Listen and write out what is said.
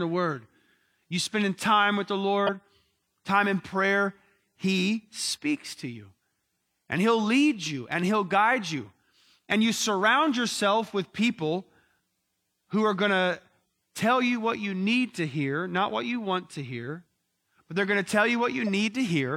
the Word. You spending time with the Lord, time in prayer, he speaks to you. And he'll lead you and he'll guide you. And you surround yourself with people who are going to tell you what you need to hear, not what you want to hear but they're going to tell you what you need to hear.